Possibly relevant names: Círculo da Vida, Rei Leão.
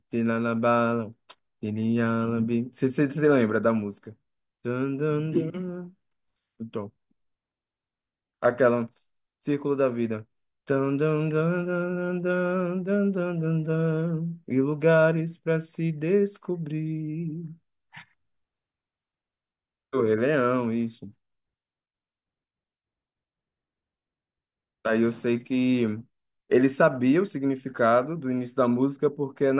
tilalabala, tilialabi. Você você- você lembra da música? Dun, dun, dun. Então, aquela Círculo da Vida. Dun, dun, dun, dun, dun, dun, dun, dun, dun. E lugares para se descobrir. O Rei Leão, isso. Aí eu sei que ele sabia o significado do início da música porque é na